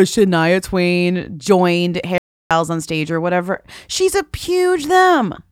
Shania Twain joined Harry Styles on stage or whatever. She's a huge them.